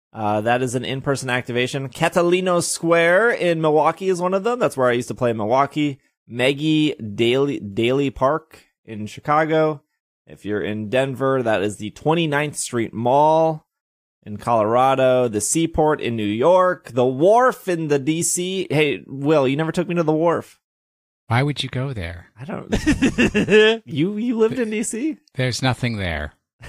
uh, that is an in-person activation. Catalino Square in Milwaukee is one of them. That's where I used to play in Milwaukee. Maggie Daily Daley Park in Chicago. If you're in Denver, that is the 29th Street Mall in Colorado, the Seaport in New York, the Wharf in the DC. Hey, Will, you never took me to the Wharf. Why would you go there? I don't. you you lived in DC? There's nothing there.